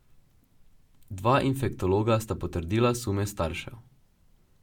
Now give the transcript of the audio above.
Dva infektologa sta potrdila sume staršev.